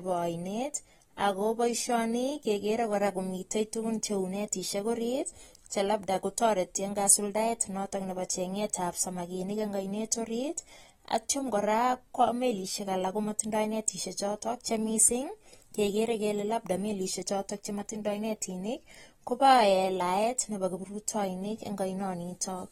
nibo oinet ak ko boishoni kekere kora komiten tukun cheuu netishek oriit che labda kotoreti en kasuldaet noton nebo cheng'etab samakinik eng' oinet oriit ak kityo kora ko melisek alak komotindoi netishe choton chemising kekere kelee labda melishe choton chemotindoi netinik kobo laet nebo kiprutoinik en oinoniton.